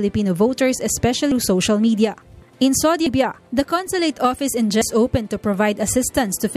Filipino voters, especially through social media. In Saudi Arabia, the consulate office in Jeddah is open to provide assistance to